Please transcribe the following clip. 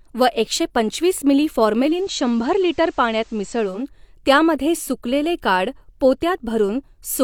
व एकशे पंचवीस मिली फॉर्मेलिन शंभर लिटर पाण्यात मिसळून त्यामध्ये सुकलेले काड पोत्यात भरून